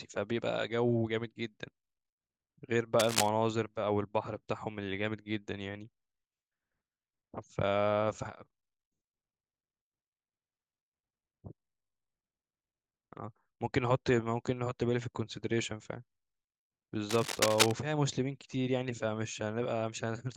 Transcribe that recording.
فبيبقى جو جامد جدا غير بقى المناظر بقى والبحر بتاعهم اللي جامد جدا يعني ف... ف... اه ممكن نحط ممكن نحط بالي في الكونسيدريشن فعلا بالظبط اه وفيها مسلمين كتير يعني فمش هنبقى مش هنتعرض